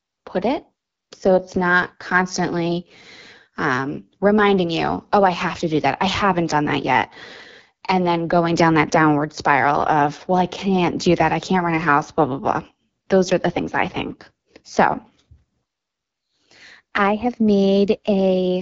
put it so it's not constantly um, reminding you, oh, I have to do that. I haven't done that yet. And then going down that downward spiral of, well, I can't do that. I can't rent a house, blah, blah, blah. Those are the things I think. So I have made a